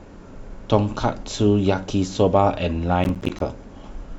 Tonkatsu Yaki Soba and Lime Pickle